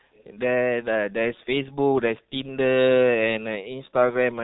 there there there's Facebook there's Tinder and like Instagram